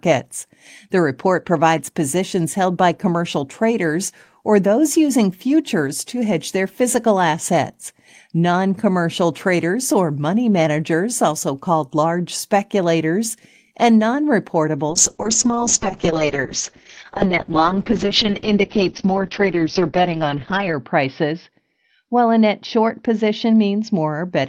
markets. The report provides positions held by commercial traders or those using futures to hedge their physical assets. Non commercial traders or money managers, also called large speculators, and non reportables or small speculators. A net long position indicates more traders are betting on higher prices while a net short position means more betting